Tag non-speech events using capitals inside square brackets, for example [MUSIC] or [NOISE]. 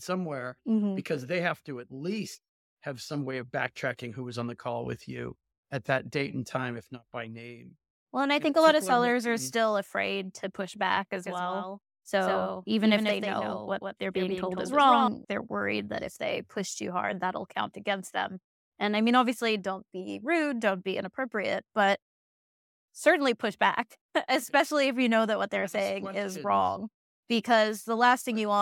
somewhere mm-hmm. because they have to at least have some way of backtracking who was on the call with you at that date and time, if not by name. Well, and I think a lot of sellers are still afraid to push back as well. So even if they know what they're being told is wrong, they're worried that if they push too hard, that'll count against them. And I mean, obviously, don't be rude, don't be inappropriate, but certainly push back, [LAUGHS] especially if you know that what they're saying is wrong. Because the last thing you